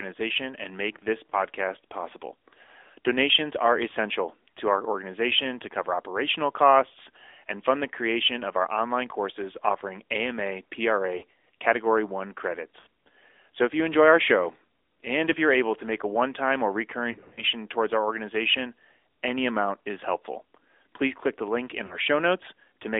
organization and make this podcast possible. Donations are essential to our organization to cover operational costs and fund the creation of our online courses offering AMA PRA Category 1 credits. So if you enjoy our show, and if you're able to make a one time or recurring donation towards our organization, any amount is helpful. Please click the link in show notes to make